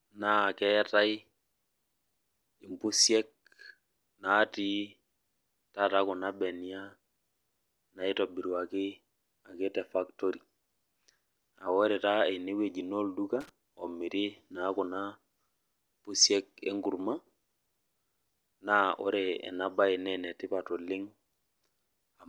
naa keetae mpusiek natii taata kuna benia naitobiruaki tefactory. Ore taa eneweji naa olduka omiri naa kuna pusiek enkurma naa ore ena bae naa enetipat oleng,